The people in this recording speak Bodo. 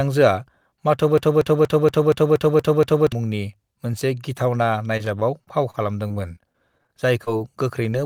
"बिथांजोआ माधवनजों मुंनि मोनसे गिथावना नायजाबाव फाव खालामदोंमोन, जायखौ गोख्रैनो